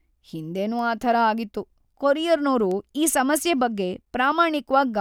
ಹಿಂದೆನೂ ಆ ಥರ ಆಗಿತ್ತು. ಕೊರಿಯರ್‌ನೋರು ಈ ಸಮಸ್ಯೆ ಬಗ್ಗೆ ಪ್ರಾಮಾಣಿಕ್ವಾಗ್